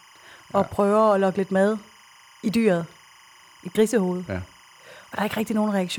og ja. prøver at lokke lidt mad i dyret. I grisehovedet. Ja. Og der er ikke rigtig nogen reaktion